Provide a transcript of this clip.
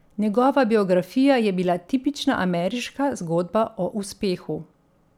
Njegova biografija je bila tipična ameriška zgodba o uspehu.